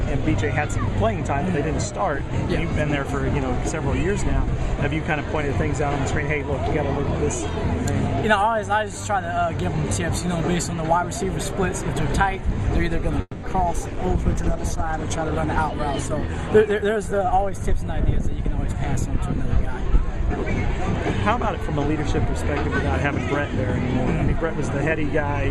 and BJ had some playing time, but they didn't start. Yeah. You've been there for you know several years now. Have you kind of pointed things out on the screen? Hey, look, you got to look at this. You know, I always I just try to uh, give them tips. You know, based on the wide receiver splits, if they're tight, they're either going to cross over to the other side or try to run the out route. So there, there, there's the, uh, always tips and ideas that you can how about it from a leadership perspective without having Brett there anymore? I mean, Brett was the heady guy.